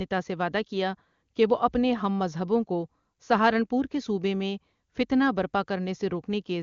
تانیتا سے وعدہ کیا کہ وہ اپنے ہم مذہبوں کو سہارنپور کے صوبے میں فتنہ برپا کرنے سے روکنے کے